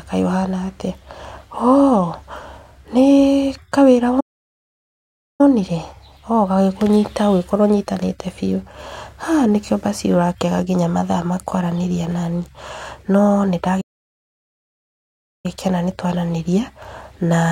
kaĩ ũhana atĩa, ho nĩ kawĩra wonire, o gagĩkũnyita gagĩkora ũnyitanĩte biũ, ha nĩkĩo mbaci ũrakĩaga nginya mathaa ma kwaranĩria naniĩ. No nĩndagĩkena nĩtwaranĩria, na